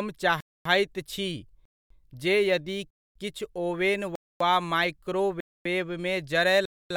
चाहैत छी, जे यदि किछु ओवेन वा माइक्रोवेवमे जरय